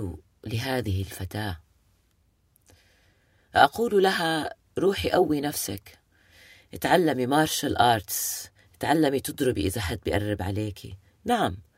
لهذه الفتاه اقول لها روحي قوي نفسك اتعلمي مارشال ارتس تعلمي تضربي اذا حد بيقرب عليك نعم